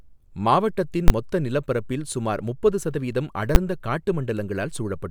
மாவட்டத்தின் மொத்த நிலப்பரப்பில் சுமார் முப்பது சதவீதம் அடர்ந்த காட்டு மண்டலங்களால்